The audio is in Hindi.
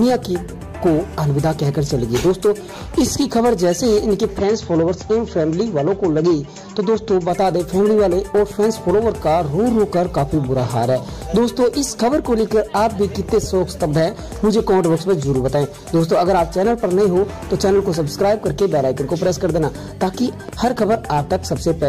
दुनिया की को अलविदा कहकर चली गई दोस्तों इसकी खबर जैसे ही इनके फैंस फॉलोवर्स एवं फैमिली वालों को लगी तो दोस्तों बता दें फैमिली वाले और फैंस फॉलोवर का रो रो कर काफी बुरा हाल है दोस्तों इस खबर को लेकर आप भी कितने शोक स्तब्ध है मुझे कमेंट बॉक्स में जरूर बताएं दोस्तों अगर आप चैनल पर नहीं हो तो चैनल को सब्सक्राइब करके बेलाइकन को प्रेस कर देना ताकि हर खबर आप तक सबसे